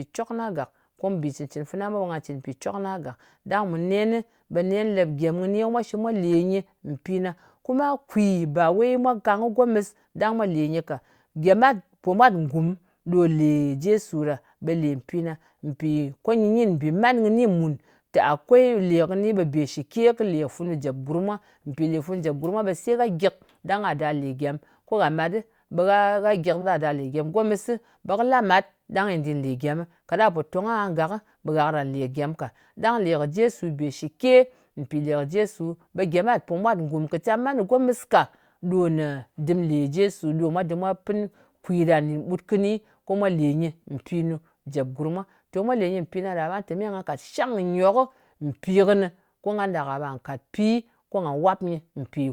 cok na gàk. Ko mbì cɨ̀n-cɨ̀n fana mwa ɓe nga cɨn mwa mpì cok na gàk. Ɗang mɨ nenɨ, ɓe nen lep gyen kɨnɨ, mwa lè nyɨ mpi na. Kuma kwì, bà we mwa kang kɨ gomɨs ɗang mwa lè nyɨ ka. Gyemat pomwat ngum ɗò lè jesu ɗa, ɓe lè nyɨ mpina, mpì ko nyɨ nyin mbìman kɨni mùn tè akwei le kɨni ɓe be shɨke kɨ lè funu jèp gurm mwa. Mpì lè funu jèp gurm mwa, ɓe se gha gyɨk ɗang ka da lè gyem. Ko gha mat ɗɨ, ɓe gha, gha gyik ɗa ɗa lè gyem. Gomɨs, ɓe kɨ la mat ɗang ko nyɨ di lè gyem. Kaɗang gha pò tong aha gak, ɓe gha karan lè gyem ka. Ɗang lè kɨ jesu be shɨke. Mpì lè kɨ jesu ɓe gyemat pomwat ngùm, kɨ cam man kɨ gomɨs ka ɗo ne dɨm lè jesu. Ɗo nè mwa dɨm mwa pɨn kwì ɗa nɗin ɓut kɨni ko mwa lè nyɨ mpinu jèp gurm mwa. To mwa lè nyɨ mpi na ɗa, ɓa te me nga kat shangkɨnyok mpi kɨni, ko ngan ɗak-a ɓe nga kat pi ko nga wap nyɨ mpì